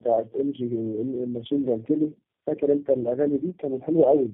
بتاعت ام جي ماشين جان كيلي فاكر انت الاغاني دي كانت حلوه قوي